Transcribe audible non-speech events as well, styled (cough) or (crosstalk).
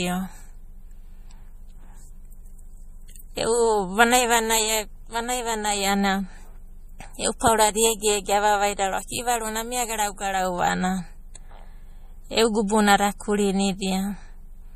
dio va, (hesitation) vanai vanai a'ana e'u paurada egege avavai ro'ava ko i'ivaruna amia garau garau va a'ana e'u gubunada a kurinidia va.